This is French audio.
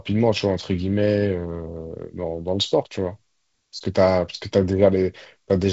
rapidement, tu vois, entre guillemets, euh, dans, dans le sport, tu vois. Parce que t'as, parce que t'as déjà les, t'as déjà